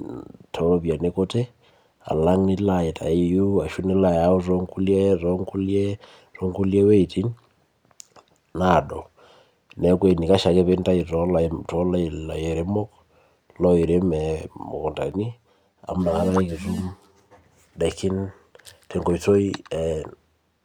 too ropiyiani kuti alanga nilo ayau too nkulie, wuejitin naado. neeku enaikash ake pee intayu toolairemok loitem imunkintani amu inakata kitum idaikin tenkoitoi